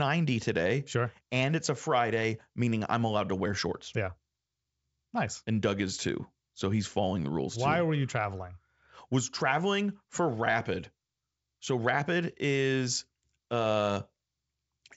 ninety today. Sure. And it's a Friday, meaning I'm allowed to wear shorts. Yeah. Nice. And Doug is too, so he's following the rules. Why too. were you traveling? Was traveling for Rapid. So Rapid is uh,